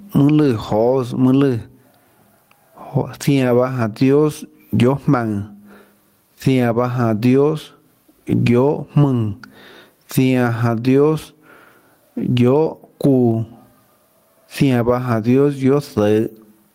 mønâ lùnã joês mønâ lùã juáhã zianã bahâ janã dios guiohà jmaønã zianã bahâ janã dios guiohà jmónã zianã janã dios guiohà çuuã zianã bahâ janã dios guiohà zøhå